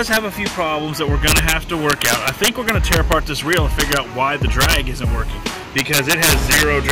have a few problems that we're gonna have to work out. I think we're gonna tear apart this reel and figure out why the drag isn't working because it has zero